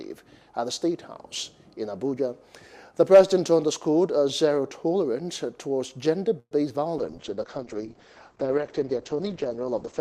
at the State House in Abuja. The president underscored a zero tolerance towards gender-based violence in the country, directing the Attorney General of the